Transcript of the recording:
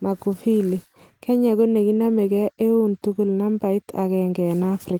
Magufili:Kenya ko nekinomege eun tugul nambait agenge en Afrika.